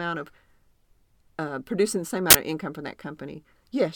amount of uh, producing the same amount of income from that company, yes,